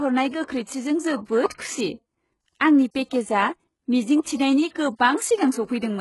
गोख्रैथिजों जोबोद खुसि। आंनि पेकेजआ मिजिं थिनायनि गोबां सिगां सौफैदोंमोन।